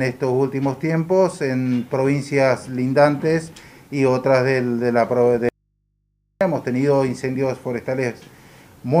estos últimos tiempos, en provincias lindantes y otras del, de, la, de, hemos tenido incendios forestales muy